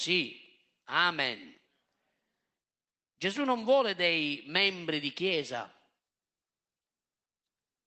sì? Amen. Gesù non vuole dei membri di Chiesa,